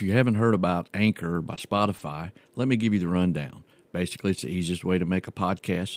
you haven't heard about Anchor by Spotify, let me give you the rundown. Basically, it's the easiest way to make a podcast,